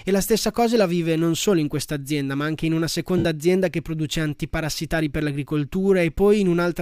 E la stessa cosa la vive non solo in questa azienda, ma anche in una seconda azienda che produce antiparassitari per l'agricoltura e poi in un'altra